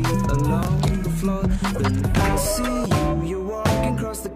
feet along the floor, then I see you.